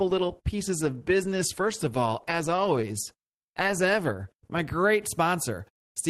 little pieces of business. First of all, as always, as ever, my great sponsor,